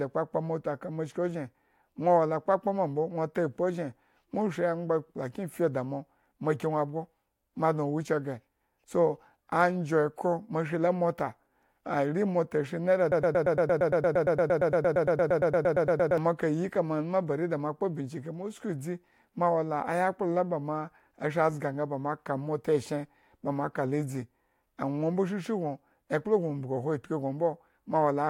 nozhen, nwo wola akpakpa ma mbo nwo atakpu ozhen nwo angba akpla kiyin fi oda mo mo ki nwo abgo dno wuce gre so anzho ekro mo shri lo amota are mota shri naira mo kayi kama lu mamokpo binjiri mbo usku edzi mo wola ayakplo la ba la ma ashri zga nga ba mo aka amotu eshen ba mo aka lo idzi anwo mbo shrishri gno ekplo gno mbgi hwo akpiki mbo mo ayakplo